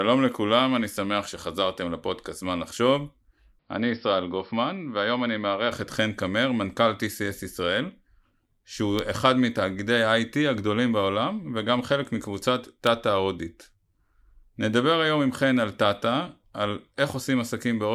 שלום לכולם, אני שמח שחזרתם לפודקאסט זמן לחשוב. אני ישראל גופמן, והיום אני מארח את חן קמר, מנכ"ל TCS ישראל, שהוא אחד מתאגידי IT הגדולים בעולם, וגם חלק מקבוצת טאטה ההודית. נדבר היום עם חן על טאטה, על איך עושים עסקים